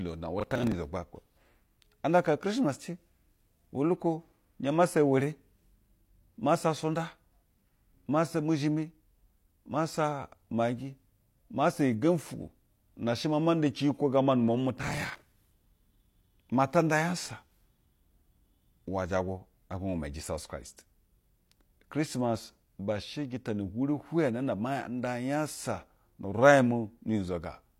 na untangane unyizo kwpaj kpaaj a anda aka krismar ci, ohwulu ko nshe were ma sujda ma samuzhimi ma sa magi ma sa iyi gembi ufwugwo. Na she maa ma nda ciyikwo gamba nu mwamwa mu ta ya maa ta ndo unyasa, iwe thagwu agwangwama tisus kraist. Ksrimas be she jita na hwuro hweɛ naa na ma yenda unyasa nu rain mu nu unyizo ga